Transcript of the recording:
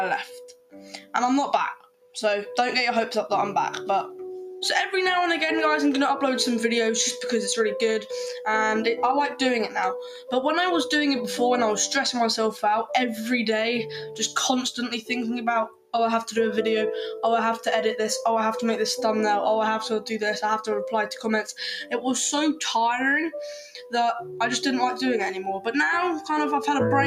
left. And I'm not back, so don't get your hopes up that I'm back, but... So every now and again, guys, I'm going to upload some videos just because it's really good, and it, I like doing it now. But when I was doing it before, when I was stressing myself out every day, just constantly thinking about, oh, I have to do a video, oh, I have to edit this, oh, I have to make this thumbnail, oh, I have to do this, I have to reply to comments, it was so tiring that I just didn't like doing it anymore. But now, kind of, I've had a break.